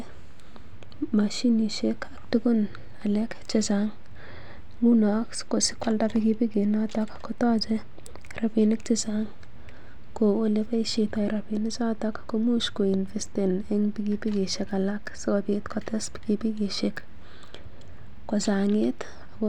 mashinisiek tugun alak che chang. Nguno sikwalda pikipikinoto kotoche rabinik che chang kou oleboisioto rabinikchoto koimuch ko investen en pikipikishek alak sikomuch kotes pikipikishek kochang'it ago